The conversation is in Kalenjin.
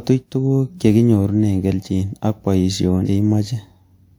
kotuch tuguk che kinyorunen kelchin ak boisionik imoche